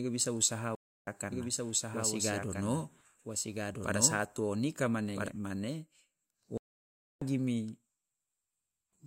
bisa usaha akana, wo sigadono pada saat wo nika mane mane wo nagimi,